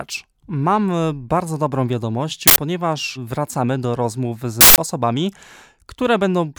Mam e, bardzo dobrą wiadomość, ponieważ wracamy do rozmów z osobami, które będą